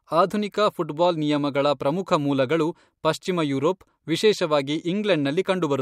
ಆಧುನಿಕ ಫುಟ್ಬಾಲ್ ನಿಯಮಗಳ ಪ್ರಮುಖ ಮೂಲಗಳು ಪಶ್ಚಿಮ ಯುರೋಪ್, ವಿಶೇಷವಾಗಿ ಇಂಗ್ಲೆಂಡ್ನಲ್ಲಿ